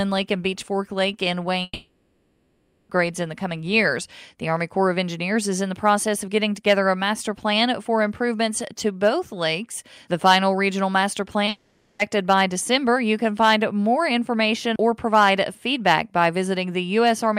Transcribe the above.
Lynn Lake and Beach Fork Lake in Wayne upgrades in the coming years. The Army Corps of Engineers is in the process of getting together a master plan for improvements to both lakes. The final regional master plan expected by December. You can find more information or provide feedback by visiting the U.S. Army